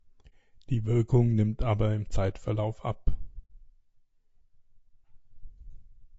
Die Wirkung nimmt aber im Zeitverlauf ab.